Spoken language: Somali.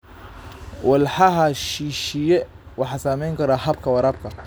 Walxaha shisheeye waxay saameyn karaan habka waraabka.